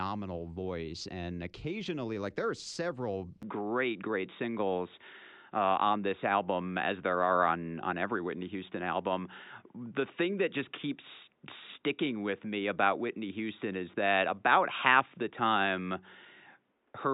phenomenal voice. And occasionally, like, there are several great, great singles. Uh, on this album as there are on on every Whitney Houston album. The thing that just keeps sticking with me about Whitney Houston is that about half the time her